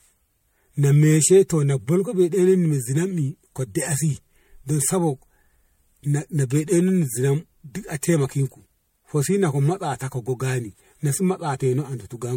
na meshe to na bolko be i ɗonon mi zinam mi ko deisi don sabon n- na bei ɗonon ni zinam duk a taimaken ku ho sina ko matsata ka go gani na matsateno ana tu